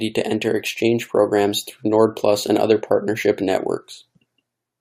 to enter exchange programmes through Nordplus and other partnership networks.